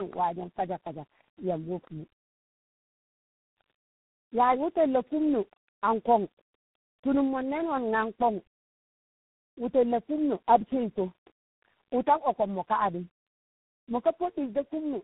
wa yaajon kajak kajak yamb wok mu yaaj wụtẹn la kumno an kọng tụlụn mọn nẹẹngeon aga, an kọng wụtẹn la kụmno ap sẹ ịkọ ụtak ọkọm mọnga adị, mọkka pod ɗịl ta kụmnọ,